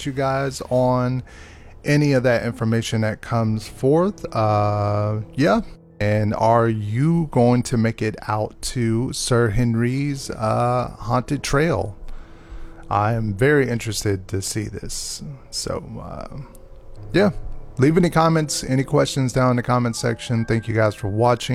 you guys on any of that information that comes forth. Uh, yeah. And are you going to make it out to Sir Henry's uh, haunted trail? I am very interested to see this. So, uh, yeah, leave any comments, any questions down in the comment section. Thank you guys for watching,